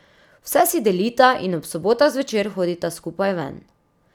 Vse si delita in ob sobotah zvečer hodita skupaj ven.